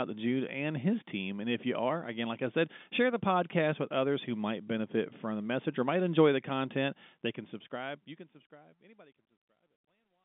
out to Jude and his team. And if you are, again, like I said, share the podcast with others who might benefit from the message or might enjoy the content. They can subscribe. You can subscribe. Anybody can subscribe at Plan